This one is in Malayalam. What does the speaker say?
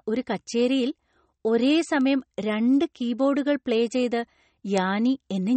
ഒരു കച്ചേരിയിൽ ഒരേസമയം രണ്ട് കീബോർഡുകൾ പ്ലേ ചെയ്ത് യാനി എന്നെ